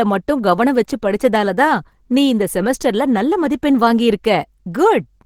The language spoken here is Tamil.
மட்டும் கவனம் வெச்சு படிச்சதாலதான் நீ இந்த செமஸ்டர்ல நல்ல மதிப்பெண் வாங்கியிருக்க... குட்.